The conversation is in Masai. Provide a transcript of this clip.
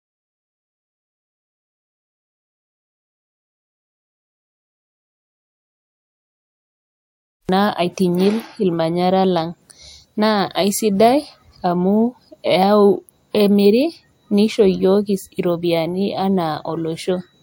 naa aitinyil ilmanyara lang naa aisidai amu eyau emiri nisho iyiok iropiani anaa olosho.